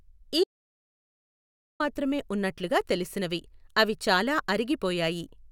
ఈ మాత్రమే ఉన్నట్లుగా తెలిసినవి, అవి చాలా అరిగిపోయాయి.